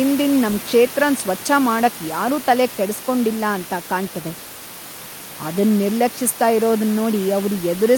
ದಿನದಿಂದ್ ನಮ್ ಕ್ಷೇತ್ರನ್ ಸ್ವಚ್ಛ ಮಾಡಕ್ ಯಾರೂ ತಲೆ ಕೆಡ್ಸಿ ಕೊಂಡಿಲ್ಲ ಅಂತ ಕಾಣ್ತದೆ ಅದನ್ ನಿರ್ಲಕ್ಷಿಸ್ತ ಇರೋದನ್ ನೋಡಿ ಅವ್ರು ಎದುರಿಸ್ತಾ